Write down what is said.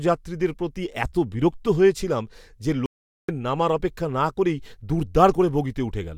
যাত্রীদের প্রতি এতো বিরক্ত হয়েছিলাম যে, নামার অপেক্ষা না করেই দুড়দাড় করে বগিতে উঠে গেলো!